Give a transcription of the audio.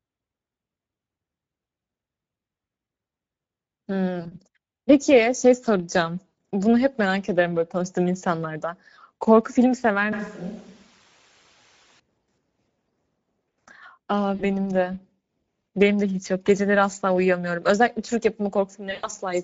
hı. Peki, şey soracağım. Bunu hep merak ederim böyle tanıştığım insanlarda. Korku filmi sever misin? Aa, benim de. Benim de hiç yok. Geceleri asla uyuyamıyorum. Özellikle Türk yapımı korku filmleri asla